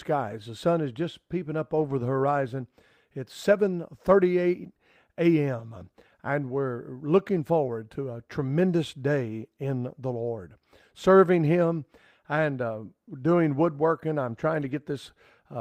skies. The sun is just peeping up over the horizon. It's 7:38 a.m. and we're looking forward to a tremendous day in the Lord, serving Him and uh, doing woodworking. I'm trying to get this uh,